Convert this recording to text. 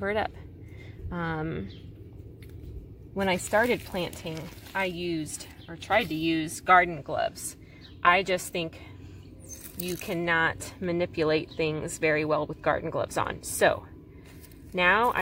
it up. Um, when I started planting, I used or tried to use garden gloves. I just think you cannot manipulate things very well with garden gloves on. So now